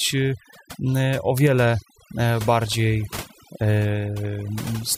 o wiele bardziej